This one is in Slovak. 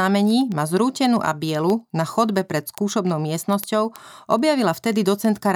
oznámení ma zrútenú a bielu na chodbe pred skúšobnou miestnosťou objavila vtedy docentka